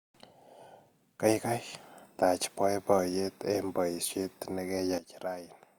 Gaigai, taach boiboiyet eng borset nikeyai raini